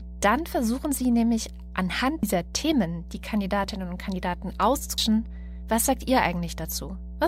dann versuchen sie nämlich anhand dieser Themen die Kandidatinnen und Kandidaten auszuquetschen, was sagt ihr eigentlich dazu? Was